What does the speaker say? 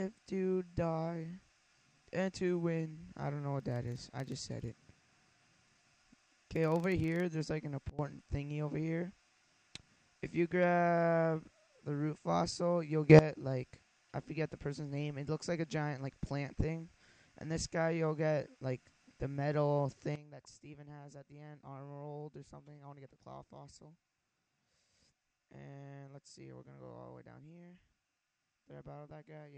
to die and to win. I don't know what that is. I just said it. Okay, over here, there's like an important thingy over here. If you grab the root fossil, you'll get like, I forget the person's name. It looks like a giant like plant thing. And this guy, you'll get like the metal thing that Steven has at the end, Armaldo or something. I want to get the claw fossil. And let's see, we're going to go all the way down here. Did I battle that guy?